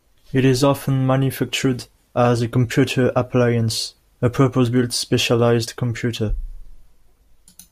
It is often manufactured as a computer appliance - a purpose-built specialized computer.